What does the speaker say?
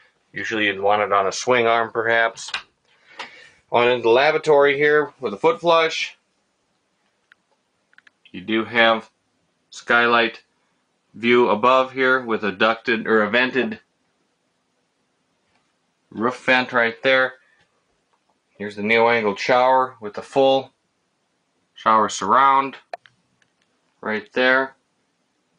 Usually you'd want it on a swing arm perhaps. On into the lavatory here with a foot flush. You do have skylight view above here with a ducted or a vented roof vent right there. Here's the neo-angled shower with the full shower surround right there.